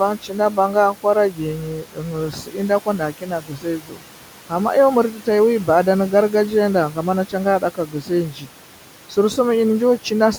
nga chi na ba nga kwa rage nyi sɚ inda kwa nda ki na sɚsiya dȝa amma ea mɚrtɚ nyi wi nɚ ba ada garga ji ya nda ngama na cha nga nda ka gɚsiya nji sɚr sum ingɚ nja chi nda